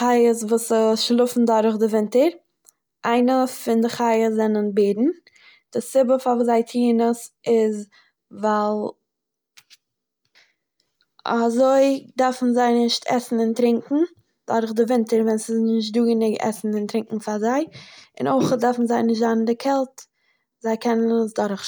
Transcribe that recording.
חיות וואס ס'שלאפן דורך די ווינטער איינער פון די חיות איז בערן, די סיבה פארוואס זיי טוהן עס איז ווייל אזוי דארפן זיי נישט עסן און טרינקען, דורך די ווינטער, ווען ס'נישט דא גענוג עסן און טרינקען פאר זיי, און אויכעט דארפן זיי נישט זיין אין די קעלט זיי קענען עס דורכשלאפן.